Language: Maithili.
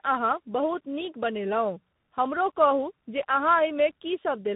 अहाँ बहुत नीक बनेलहुँ, हमरो कहू जे अहाँ एहिमे कीसब